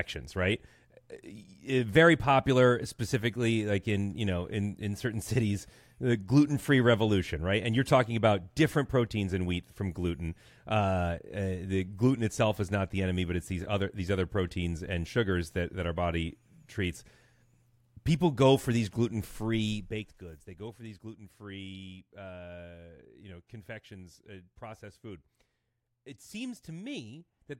confections, right? Eh, very popular specifically like in you know in in certain cities the gluten free revolution right and you're talking about different proteins in wheat from gluten uh, uh, the gluten itself is not the enemy but it's these other these other proteins and sugars that that our body treats people go for these gluten free baked goods they go for these gluten free uh, you know confections uh, processed food it seems to me that